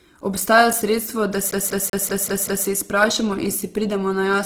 Obstaja sredstvo, da se izprašamo in si pridemo na